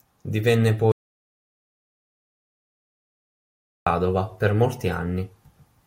Divenne poi Padova per molti anni.